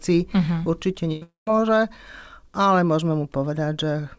vecí, uh-huh. určite nepomôže, ale môžeme mu povedať, že